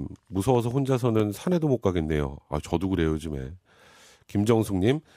무서워서 혼자서는 산에도 못 가겠네요. 아, 저도 그래요, 요즘에. 김정숙님,